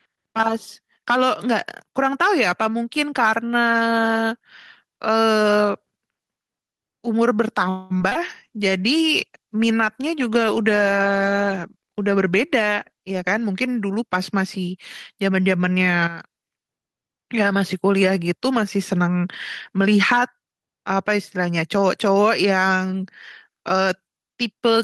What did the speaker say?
pas kalau nggak kurang tahu ya apa mungkin karena eh, umur bertambah, jadi minatnya juga udah udah berbeda, ya kan? Mungkin dulu pas masih zaman-zamannya ya masih kuliah gitu, masih senang melihat apa istilahnya cowok-cowok yang eh, tipe